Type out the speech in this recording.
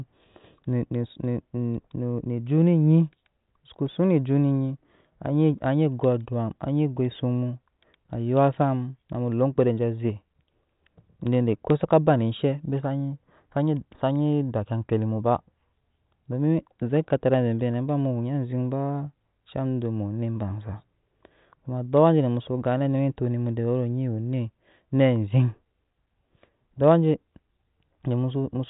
ne ejut ne nyi musoko sun ne ejut mu ne nyi anyi anyi go aduwa mu anyi go esun mu ayuwa sam le amkpede aje aze ko saka ba ne eshe sanyi sanyi dakki akeli mu ba ne eshɛ sanyi sanyi dakki akli mu ba domi ave ekatari voivoi nɛ bamu we onet baiza kuma duk awa jojoŋo muso gan anuna etak ne mu veɛ de wero nyi we onet onet aziŋ